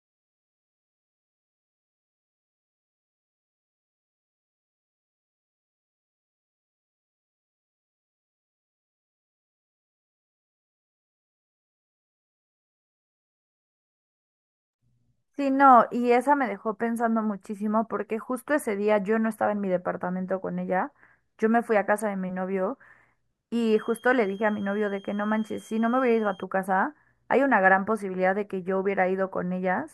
Sí, no, y esa me dejó pensando muchísimo porque justo ese día yo no estaba en mi departamento con ella, yo me fui a casa de mi novio. Y justo le dije a mi novio de que no manches, si no me hubiera ido a tu casa, hay una gran posibilidad de que yo hubiera ido con ellas,